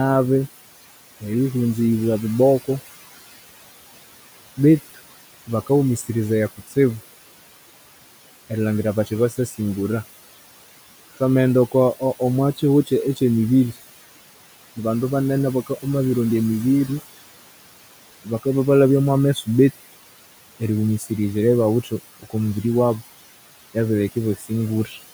nabi, erihunzibwa ebiboko, betu bakaghumisirizaya kutsibu erilhangira bathi basasingura. Thwamaghenda okwo omwakyihugho ekyemibiri, nibandu banene abamabirirondya emibiri, bakalhwahu ibabalhabyamu amesu betu erighumisirizya eryabawithe okwamubiri wabu lyabirileka ibasingura.